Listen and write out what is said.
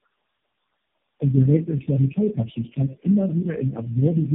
Er gerät durch seine Tollpatschigkeit immer wieder in absurde